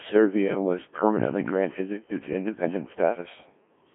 Serbia was permanently granted its independent status.